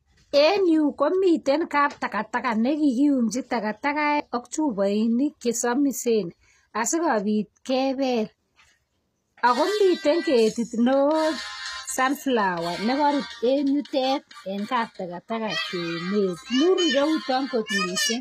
En Yu komiten kabtakataka nekikiyumchi takatagaek akchubainik chesamisen asikobit kebel akomiten ketit neon sunflower nekarut en yutet en kabtakatakaekmur irouton kot mising